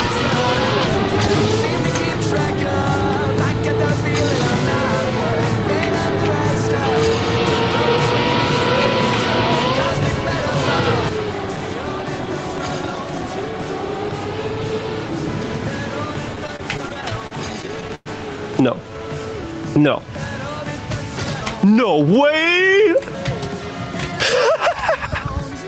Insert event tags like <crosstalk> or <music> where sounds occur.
No. No. No way! <laughs>